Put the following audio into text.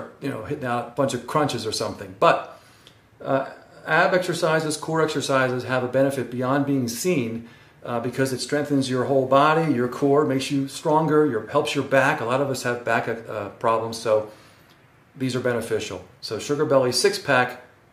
you know, hitting out a bunch of crunches or something. But uh, ab exercises, core exercises have a benefit beyond being seen uh, because it strengthens your whole body, your core, makes you stronger, your, helps your back. A lot of us have back uh, problems, so these are beneficial. So Sugar Belly six pack,